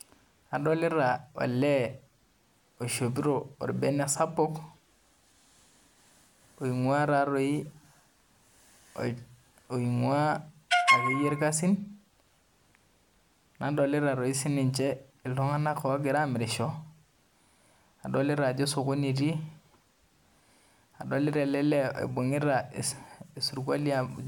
adolita olee oishopito orbene sapuk ooing'ua irkasin nedaolita iltung'anak otii osokoni nadolita olee oshikita enkila